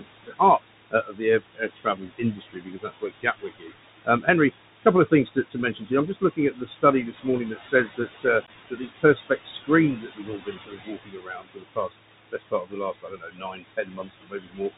the heart uh, of the air, air, travel industry because that's where Gatwick is. Um, Henry, a couple of things to, to, mention to you. I'm just looking at the study this morning that says that uh, that these Perspex screens that we've all been sort of walking around for the past best part of the last, I don't know, nine, ten months or maybe more,